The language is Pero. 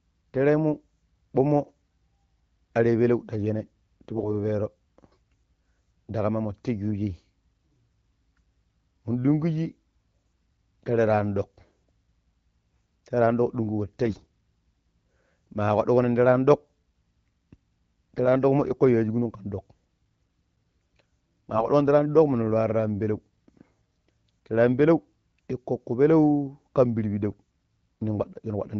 ﻿Teremu kbumo are peneu ta shene ta foƙ pipero nda ƙamamo te shojei min ɗunguji ta tere an ɗoƙ, tere anɗoƙ dunguko tei ma kpaduƙo nin tere an dok tere an dokmo iƙƙo yashi kunun ƙan ɗoƙ ma kpaduƙonin tere anɗoƙ minu rwa terean peleu tere an peleu iƙƙo ƙupeleu ƙan pirpibidau minu ƙpadu nin kpadan